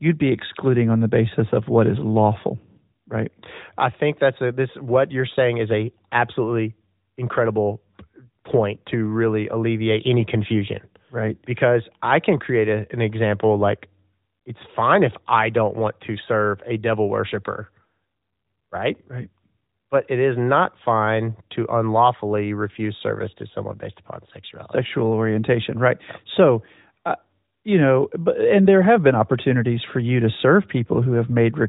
you'd be excluding on the basis of what is lawful, right? I think that's a, this. What you're saying is a absolutely incredible point to really alleviate any confusion, right? Because I can create a, an example like it's fine if I don't want to serve a devil worshiper, right? Right. But it is not fine to unlawfully refuse service to someone based upon sexuality, sexual orientation, right? Yeah. So you know, but, and there have been opportunities for you to serve people who have made